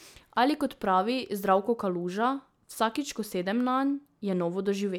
Ali kot pravi Zdravko Kaluža: 'Vsakič, ko sedem nanj, je novo